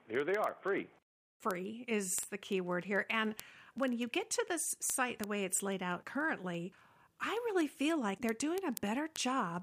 here they are, free. Free is the key word here. And when you get to this site, the way it's laid out currently, I really feel like they're doing a better job